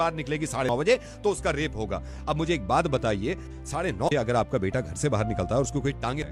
बाहर निकलेगी साढ़े नौ बजे तो उसका रेप होगा अब मुझे एक बात बताइए साढ़े नौ अगर आपका बेटा घर से बाहर निकलता है उसको कोई टांगे